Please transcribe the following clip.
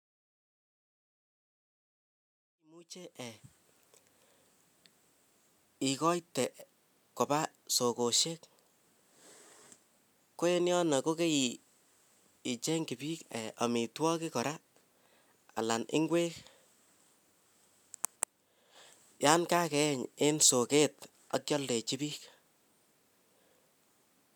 ak kora imuche eeh igoite koba sogoshek, ko en yono kogeiichengyi biik omitwogik kora alan ingweek yaan kageeny en sogeet ak kyoldechi biik,